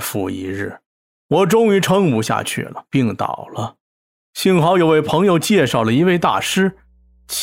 复一日，我终于撑不下去了，病倒了。幸好有位朋友介绍了一位大师。